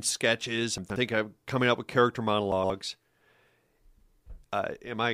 sketches. I'm thinking I'm coming up with character monologues. Uh, am I